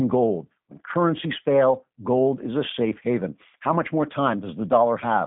gold. When currencies fail, gold is a safe haven. How much more time does the dollar have?